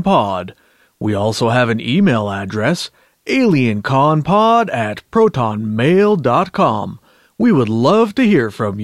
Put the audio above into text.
We also have an email address, alienconpod at protonmail.com. We would love to hear from